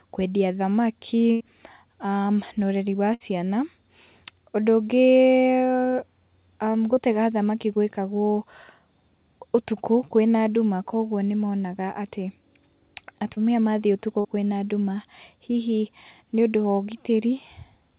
kwendia thamaki, aah na ũreri wa ciana. Ũndũ ũngĩ gũtega thamaki gwekagwo ũtukũ, kwĩ na nduma, oguo nĩ monaga atĩ atumia mathiĩ ũtukũ kwĩna nduma, hihi nĩ ũndũ wa ũgitĩri